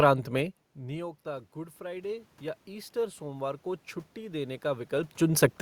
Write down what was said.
प्रांत में, नियोक्ता गुड फ़्राइडे या ईस्टर सोमवार को छुट्टी देने का विकल्प चुन सकते